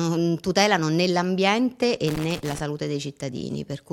non tutelano né l'ambiente e né la salute dei cittadini. Per cui